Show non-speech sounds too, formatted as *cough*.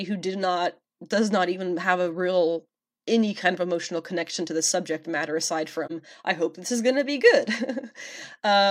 who did not does not even have a real any kind of emotional connection to the subject matter aside from I hope this is going to be good. *laughs* um,